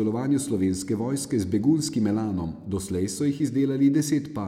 sodelovanju Slovenske vojske z begunjskim Elanom, doslej so jih izdelali deset